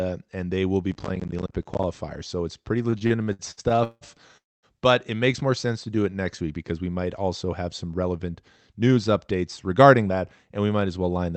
and they will be playing in the Olympic qualifier. So it's pretty legitimate stuff, but it makes more sense to do it next week because we might also have some relevant news updates regarding that, and we might as well line